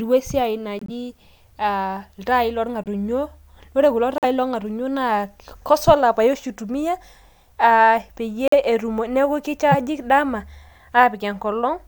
esiai naji iltaai lorng'atunyo. Ore kulo taai lorng'atunyo naa kosola pae oshi itumia, ah peyie neeku kichargi dama apik enkolong'